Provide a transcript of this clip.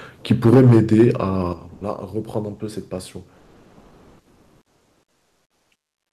qui pourrait m'aider à, voilà, à reprendre un peu cette passion?